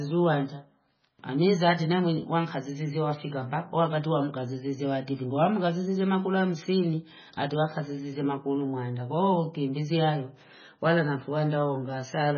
zuwanja amizati nawene wankaziziwe wafika papo wakati mkaziziwe wativiwamkazizime kulamsini atua kazizi kuli mwanda kwaoo kimbizianu wala nakuwanda ungasalafi